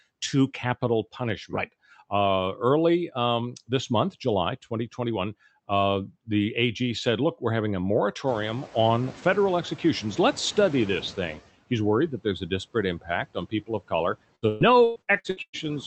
to capital punishment. Right. Uh, early um, this month, July 2021, uh, the AG said, Look, we're having a moratorium on federal executions. Let's study this thing. He's worried that there's a disparate impact on people of color, so no executions